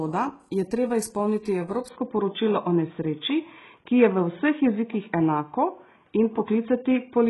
škoda, je treba izpolniti evropsko poročilo o nesreči, ki je v vseh jezikih enako, in poklicati